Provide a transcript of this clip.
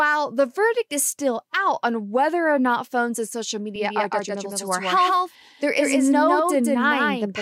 While the verdict is still out on whether or not phones and social media are detrimental to our health, there is no denying the